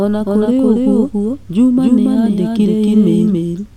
O na kũrĩ ũguo, juma nĩ aandĩkĩire e-mail.